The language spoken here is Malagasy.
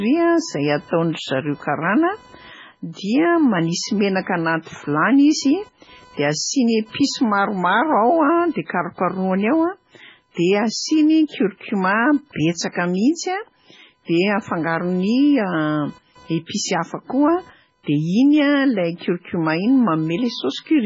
a zay ataon-dry zareo karana dia: manisy menaka anaty vilany izy, de asiany episy maromaro ao a de karokarohany ao a, de asiany curcuma betsaka mihitsy a, de afangarony episy hafa koa, de iny a lay curcuma iny manome le saosy curry.